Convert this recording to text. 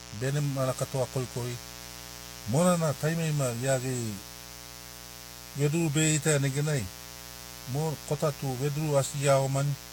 bene ma lakatoga korikori monana tarimarima gia geri veduru bege gitaiani neganai mo kota tu veduru asi ge iagomani